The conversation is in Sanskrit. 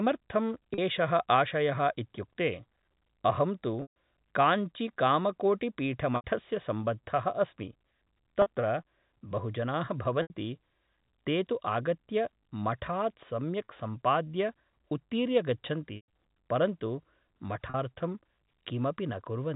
किमर्थम् एषः आशयः इत्युक्ते अहं तु काञ्जिकामकोटिपीठमठस्य सम्बद्धः अस्मि तत्र बहुजनाः भवन्ति ते तु आगत्य मठात् सम्यक् सम्पाद्य उत्तीर्य गच्छन्ति परन्तु मठार्थं किमपि न कुर्वन्ति